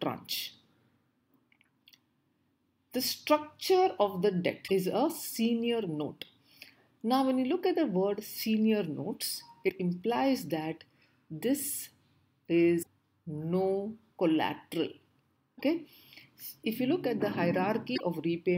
tranche. The structure of the debt is a senior note. Now when you look at the word senior notes, it implies that this is no collateral okay if you look at the hierarchy of